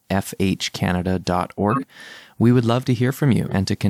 fhcanada.org. We would love to hear from you and to